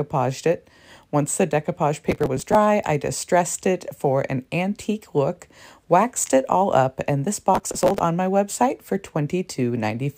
decoupaged it. Once the decoupage paper was dry, I distressed it for an antique look, waxed it all up, and this box sold on my website for $22.95.